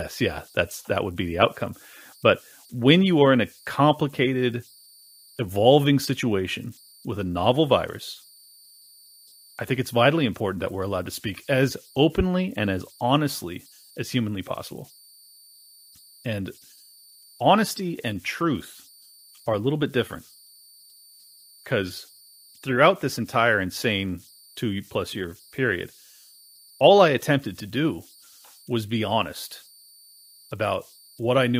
guess, yeah, that's that would be the outcome. But when you are in a complicated, evolving situation with a novel virus I think it's vitally important that we're allowed to speak as openly and as honestly as humanly possible. And honesty and truth are a little bit different because throughout this entire insane two plus year period, all I attempted to do was be honest about what I knew